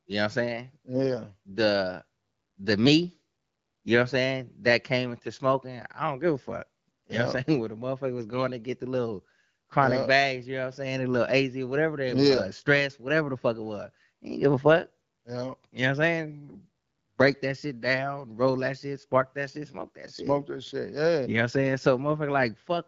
You know what I'm saying? Yeah. The the me, you know what I'm saying, that came into smoking, I don't give a fuck. You yep. know what I'm saying? Where the motherfucker was going to get the little chronic yep. bags, you know what I'm saying, the little AZ, whatever that yeah. was, stress, whatever the fuck it was. He didn't give a fuck. Yeah. You know what I'm saying? break that shit down, roll that shit, spark that shit, smoke that shit. Smoke that shit, yeah. You know what I'm saying? So motherfucker like, fuck